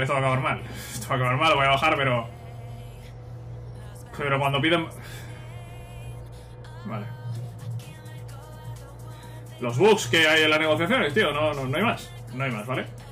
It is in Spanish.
esto va a acabar mal. Esto va a acabar mal, voy a bajar, pero... Pero cuando piden... Vale. Los bugs que hay en las negociaciones, tío, no, no, no hay más. No hay más, ¿vale?